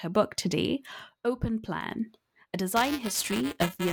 her book today, Open Plan A Design History of the